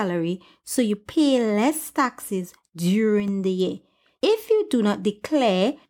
salary so you pay less taxes during the year. If you do not declare